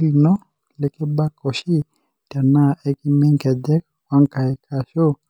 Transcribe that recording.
lino likibak oshi tena ekimee nkejek onkaik ashu